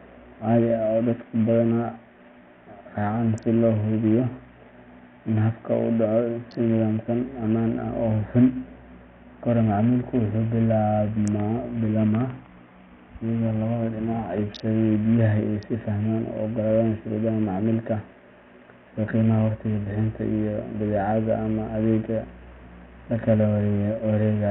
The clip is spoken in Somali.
caadi ah oo dadku badanaa raacaan si loo hubiyo in habka uu u dhaco si nidaamsan, ammaan ah, oo hufan. Marka hore, macaamilku wuxuu billaabmaa iyadoo labada dhinac iibsadaha iyo iibiyaha ay is fahmaan oo ay oggolaadaan shuruudaha macaamilka, sida qiimaha, waqtiga bixinta, iyo badeecada ama adeegga la kala wareegayo.